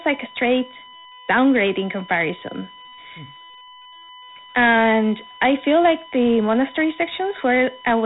like a straight downgrade in comparison. Mm. And I feel like the monastery sections were a